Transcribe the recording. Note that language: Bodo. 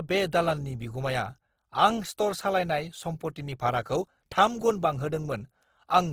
बे दालाननि बिगुमाया आं स्ट'र सालायनाय सम्पतिनि भाराखौ थाम गुन बांहोदोंमोन, आं